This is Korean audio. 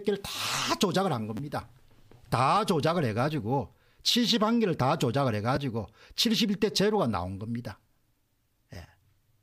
개를 다 조작을 한 겁니다. 다 조작을 해가지고 71개를 다 조작을 해가지고 71대 제로가 나온 겁니다. 예.